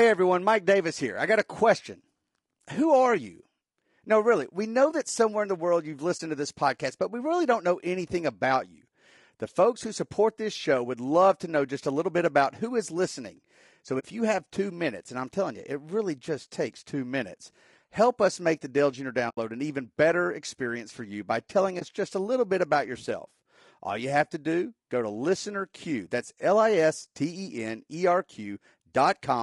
everyone, Mike Davis here. I got a question. Who are you? No, really, we know that somewhere in the world you've listened to this podcast, but we really don't know anything about you. The folks who support this show would love to know just a little bit about who is listening. So if you have two minutes, and I'm telling you, it really just takes two minutes, help us make the Dale Junior download an even better experience for you by telling us just a little bit about yourself. All you have to do, go to Listener Q. That's L I S T E N E R Q com